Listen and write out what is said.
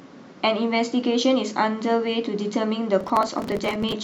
an investigation is under way to determine the cause of the damaged